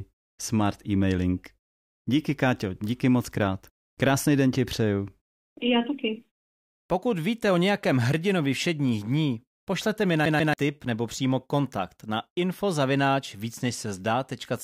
Smart Emailing. Díky, Káťo, díky moc krát. Krásný den ti přeju. Já taky. Pokud víte o nějakém hrdinovi všedních dní, pošlete mi na tip nebo přímo kontakt na infozavináč víc než se zdá.cz.